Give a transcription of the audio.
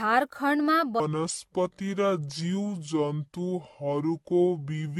झारखण्डमा वनस्पति र जीवजन्तुहरूको